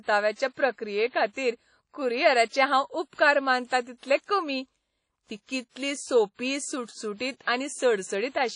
परताव्याचे प्रक्रियेखातीर कुरियराचे हांव उपकार मानतां तितले कमी, ती कितली सोंपी सुटसुटीत आनी सडसडीत